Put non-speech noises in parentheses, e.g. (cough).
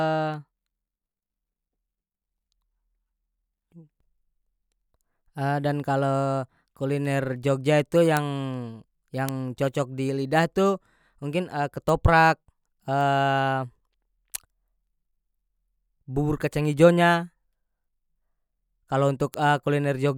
dan kalo kuliner jogja itu yang- yang cocok di lidah itu mungkin (hesitation) ketoprak bubur kacang ijonya kalo untuk a kuliner